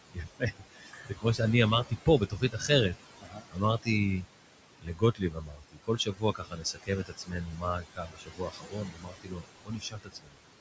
יפה. זה כמו שאני אמרתי פה, בתוכנית אחרת. אמרתי... לגוטליב אמרתי, כל שבוע ככה נסכם את עצמנו, מה קרה בשבוע האחרון, ואמרתי לו, בוא נשאל את עצמנו,